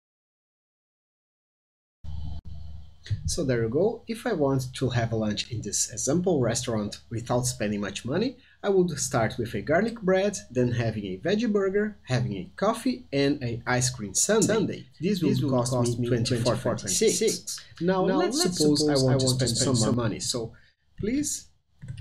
So there you go, if I want to have a lunch in this example restaurant without spending much money, I would start with a garlic bread, then having a veggie burger, having a coffee and an ice cream sundae. This would cost me 24.26. Now let's suppose I want to spend some more money. So please